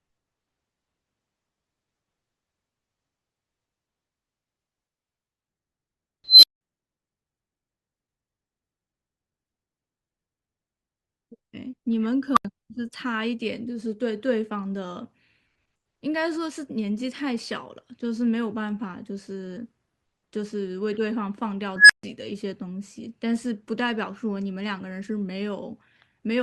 对，你们可能是差一点，就是对对方的，应该说是年纪太小了，就是没有办法，就是就是为对方放掉己的一些东西，但是不代表说你们两个人是没有没有